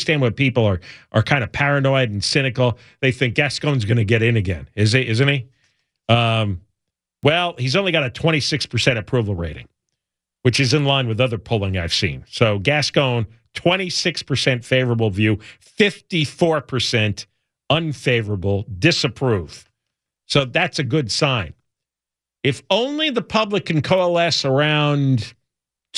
understand why people are are kind of paranoid and cynical. They think Gascon's going to get in again, is he? Isn't he? Um, well, he's only got a 26% approval rating, which is in line with other polling I've seen. So Gascon, 26% favorable view, 54% unfavorable disapprove. So that's a good sign if only the public can coalesce around